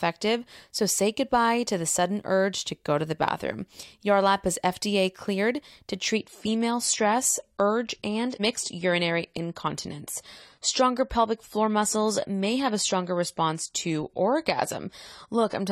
effective, so say goodbye to the sudden urge to go to the bathroom. Yarlap is FDA cleared to treat female stress urge, and mixed urinary incontinence. Stronger pelvic floor muscles may have a stronger response to orgasm. Look, I'm